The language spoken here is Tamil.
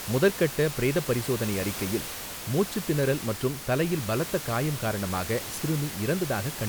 முதற்கட்ட பிரேதப் பரிசோதனை அறிக்கையில், மூச்சுத்திணறல் மற்றும் தலையில் பலத்த காயம் காரணமாக சிறுமி இறந்ததாகக்